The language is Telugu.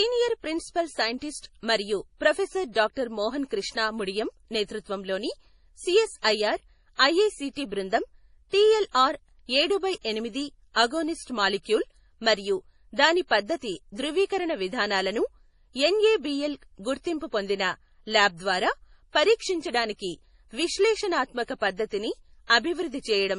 సీనియర్ ప్రిన్సిపల్ సైంటిస్ట్ మరియు ప్రొఫెసర్ డాక్టర్ మోహన కృష్ణ ముడియం నేతృత్వంలోని సిఎస్ఐఆర్ ఐఐసిటి బృందం టిఎల్ఆర్ ఏడు బై ఎనిమిది అగోనిస్ట్ మాలిక్యూల్ మరియు దాని పద్ధతి ధ్రువీకరణ విధానాలను ఎన్ఏబిఎల్ గుర్తింపు పొందిన ల్యాబ్ ద్వారా పరీక్షించడానికి విశ్లేషణాత్మక పద్ధతిని అభివృద్ధి చేయడంలో